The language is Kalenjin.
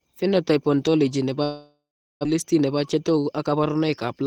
Phenotype ontology nebo listini bo chetogu ab kaborunoik ab